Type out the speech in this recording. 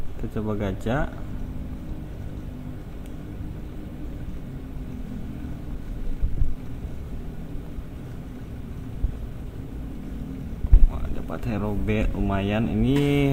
kita coba gacha hero B lumayan ini